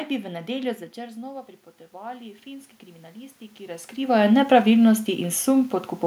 bi v nedeljo zvečer znova pripotovali finski kriminalisti, ki razkrivajo nepravilnosti in sum